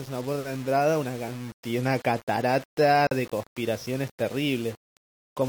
es una puerta de entrada, a una cantidad, una catarata de conspiraciones terribles, como